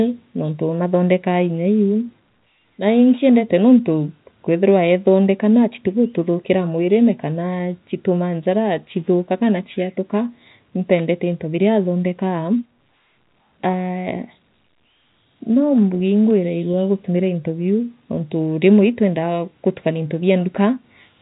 nontu naathndekaa nyaiiu naichiendete nontukwithirwa eethondeka na chitigututhukira mwirire kana chituma njara chithuuka kana chiatuka impendete into biria athondeka aah noombuge ingwirairua gutumira into biria anthondekaa aah noombuge ingwirairwa gutumire into biu nontu rimwe itwendaa gutukania into bia nduka